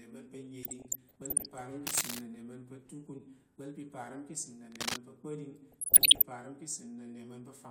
ama̱n pa̱ anəɗing. ìgba̱l pa̱ parəm ka̱ ìsəm nənna̱ ama̱n pa̱ atukun. ìgba̱l pa̱ parəm ka̱ ìsəm nənna̱ ama̱n pa̱ akpa̱ɗing. ìgba̱k pa̱ parəm ka̱ ìsəm nənna̱ ama̱n pa̱